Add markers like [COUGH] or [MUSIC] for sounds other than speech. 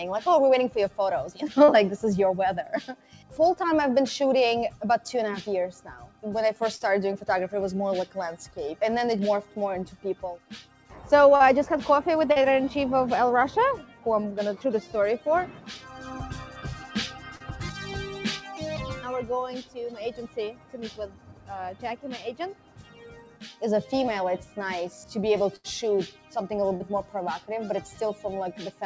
like, oh, we're waiting for your photos, [LAUGHS] you know, like this is your weather. [LAUGHS] Full time I've been shooting about two and a half years now. When I first started doing photography, it was more like landscape and then it morphed more into people. So uh, I just had coffee with the editor-in-chief of Elle Russia, who I'm gonna do the story for. going to my agency to meet with uh, Jackie, my agent. As a female, it's nice to be able to shoot something a little bit more provocative, but it's still from like the